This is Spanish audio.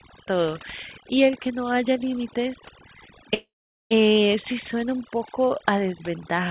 todo. Y el que no haya límites, eh, sí suena un poco a desventaja,